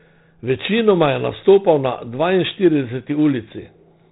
Večinoma je nastopal na Dvainštirideseti ulici.